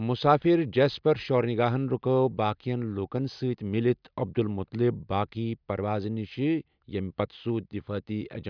مُسافِر Jasper شورنِگاَہن رُکٲوۍ باقین لوکن سۭتۍ مِلتھ عبدالمطلب باقٕے پرواز نِش ییٚمہ پتہٕ سُہ دِفٲقی